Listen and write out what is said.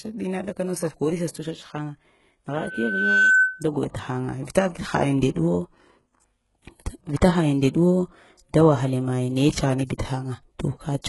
tina kəɗakana səkoree sa tsa-tsots həŋa nəgha keghe yoo, da goy təhaya vita hai ndeɗwo, te vita tsaghanabi tahaya to ka